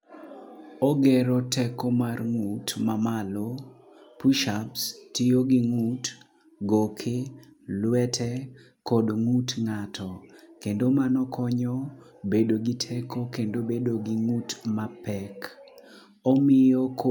Ogero teko mar ng'ut mamalo push ups, tiyo gi ng'ut, goki, lwete kod ng'ut ng'ato. Kendo mano konyo bedo gi teko kendo bedo gi ng'ut mapek. Omiyo